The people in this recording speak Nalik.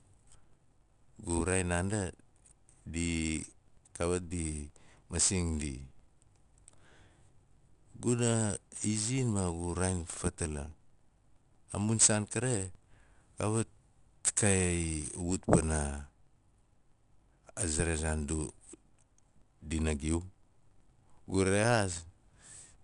Gu raain naanda, di- i- i- kawit du masing ndi. Guna izi ma gu raain fatala, a mun saan kare kawit ka- ai wut pana a ze ra zaan du dina giu gu rexaas,